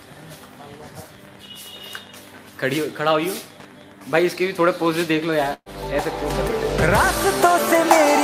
खड़ी खड़ा हुई हो भाई इसके भी थोड़े पोजेस देख लो यार ऐसे रास्तों से मेरी